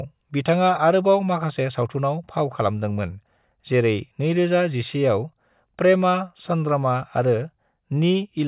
बिथाङा आरोबाव माखासे सावथुनआव फाव खालामदोंमोन, जेरै 2011 आव प्रेमा चन्द्रमा आरो नी